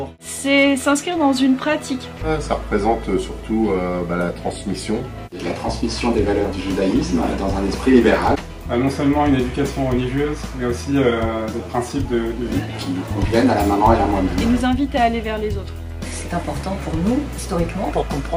C'est s'inscrire dans une pratique. Euh, ça représente euh, surtout euh, bah, la transmission. La transmission des valeurs du judaïsme dans un esprit libéral non seulement une éducation religieuse, mais aussi euh, des principes de, vie. Qui nous conviennent à la maman et à moi-même. Ils nous invitent à aller vers les autres. C'est important pour nous, historiquement, pour comprendre